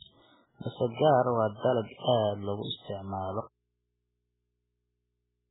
Masagaar waa dalag aad loogu isticmaalo